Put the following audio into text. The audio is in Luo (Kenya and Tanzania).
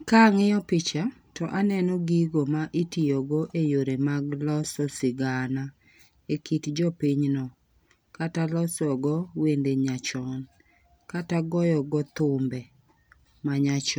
Kang'iyo picha to aneno gigo mitiyo go e yore mag loso sigana e kit jopiny no kata loso go wende nyachon, kata goyo go thumbe ma nya